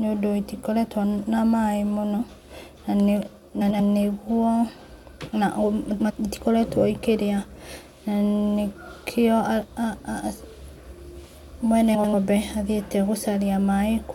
nĩ ũndũ itikoretwo na maĩ mũno, na nĩguo na itikoretwo ikĩrĩa. Na nĩkĩo mwene ng'ombe athiĩte gũcaria maĩ